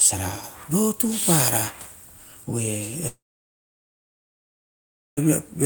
vao mipa oisio oisiora